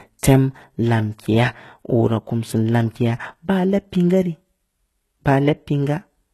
tem lamkeya, oo raa kum siin lamkeya, aah baah leb piin gaa rii, baah lebpiin gaa,